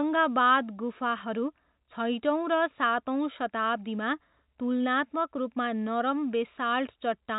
औरङ्गाबाद गुफाहरू छैटौँ र सातौँ शताब्दीमा तुलनात्मक रूपमा नरम बेसाल्ट